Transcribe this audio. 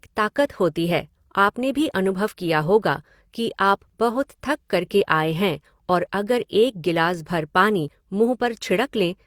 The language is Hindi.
ताक़त होती है, आपने भी अनुभव किया होगा कि आप बहुत थक करके आए हैं और अगर एक गिलास भर पानी मुँह पर छिड़क लें